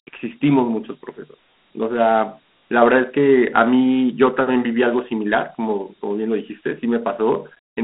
existimos muchos profesores. O sea, la verdad es que a mí yo también viví algo similar, como, como bien lo dijiste, sí me pasó en